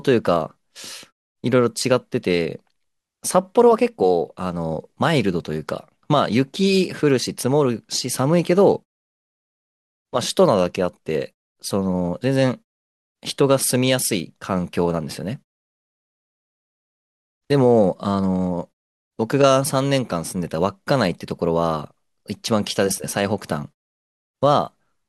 というか、いろいろ違ってて、札幌は結構、あの、マイルドというか、まあ雪降るし積もるし寒いけど、まあ首都なだけあって、その、全然人が住みやすい環境なんですよね。でも、あの、僕が3年間住んでた稚内ってところは、一番北ですね、最北端は、